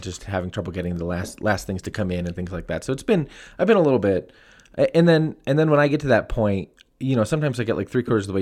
just having trouble getting the last last things to come in and things like that. So it's been I've been a little bit, and then and then when I get to that point, you know, sometimes I get like three quarters of the way